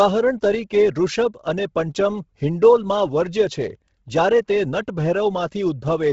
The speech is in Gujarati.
ઉદાહરણ તરીકે, ઋષભ અને પંચમ હિન્ડોલમાં વર્જ્ય છે જ્યારે તે નટભૈરવમાંથી ઉદ્ભવે